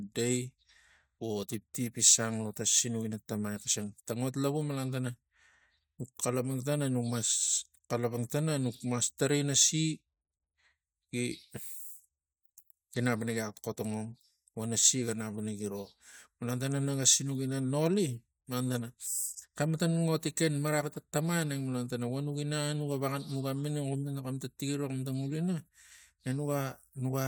dai vo tiptip gi sant lo ta sinuk ina tamai xisang ta ngot lavu malan tana nuk xalapang tana nuk mas xalapang tara nuk mas tarai nasi gi- gi nap ina malan tana xematan ot gi ken maraxi ta tamai aneng malan tana vonuk inang enuga vexa minang nuga minang xum